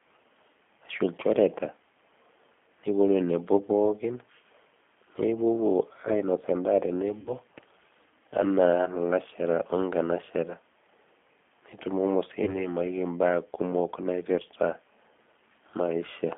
ashu ilchoreta nepuonu tenebo pookin, nipuopuo ainos endaa pooki anaa ilalashera o inkanashera, nitumomo sii niimakiki imbaa naipirita maisha.